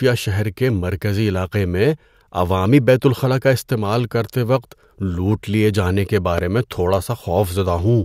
شہر کے مرکزی علاقے میں عوامی بیت الخلاء کا استعمال کرتے وقت لوٹ لیے جانے کے بارے میں تھوڑا سا خوفزدہ ہوں۔